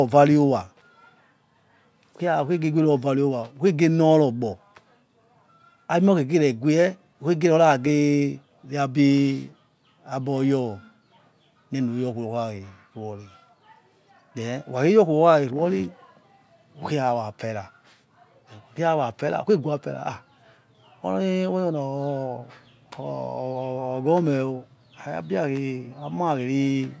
iorio owa ukhege werovaroio wa ukhege nor ror ogbo emokhe geregue ukege rora riabi riabor yorrwo nenuror khara khe ruori them who khakhe yor ki whotehakeruri ukerawafera ha onewere na owe on on ghomeh o birakheri abimakheri